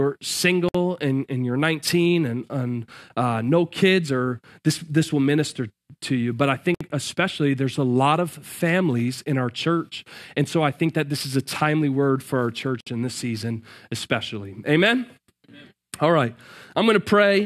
single and, and you're 19 and, and uh, no kids, or this, this will minister to you, but I think especially there's a lot of families in our church. And so I think that this is a timely word for our church in this season, especially. Amen? Amen. All right. I'm going to pray